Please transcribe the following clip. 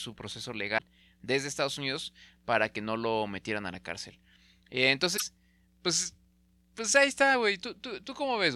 su proceso legal desde Estados Unidos para que no lo metieran a la cárcel. Eh, entonces, pues, pues ahí está, güey. ¿Tú, tú, tú cómo ves,